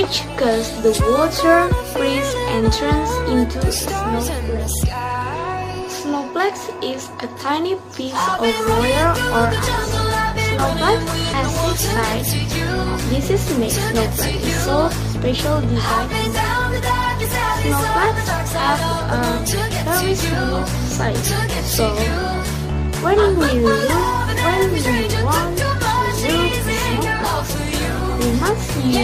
which causes the water freeze and turns into snowflakes. Snowflake is a tiny piece of water or ice. Snowflake has six sides. This is made snowflake so special design. Snowflakes have a very small size, so when you when you want to do snowflakes, you must